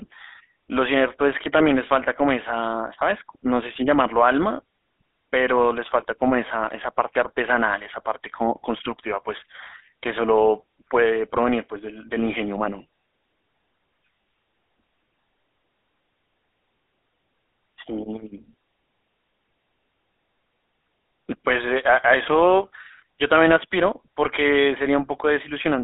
Lo cierto es que también les falta como esa, ¿sabes? No sé si llamarlo alma pero les falta como esa, esa parte artesanal, esa parte co- constructiva, pues, que solo puede provenir, pues, del, del ingenio humano. Sí. Pues eh, a, a eso yo también aspiro, porque sería un poco desilusionante,